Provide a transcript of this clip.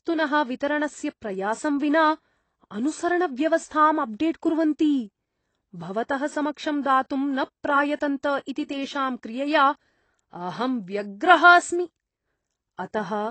वस्तुनः वितरणस्य प्रयासं विना अनुसरणव्यवस्थाम् अप्डेट् कुर्वन्ति, भवतः समक्षं दातुं न प्रायतन्त इति तेषां क्रियया अहं व्यग्रः अस्मि, अतः